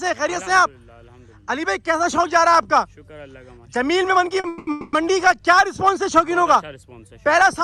कैसे खैरियत से आप अली भाई कैसा शौक जा रहा है आपका शुक्र अल्लाह का जमील मन की मंडी का क्या रिस्पॉन्स है शौकीनों का अच्छा है पहला